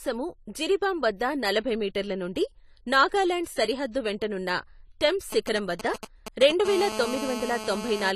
జిరిబామ్ వద్ద నలభై మీటర్ల నుండి, నాగాలాండ్ సరిహద్దు వెంటనున్న టెంప్ శిఖరం వద్ద, రెండువేల తొమ్మిది వందల తొంభై నాలుగు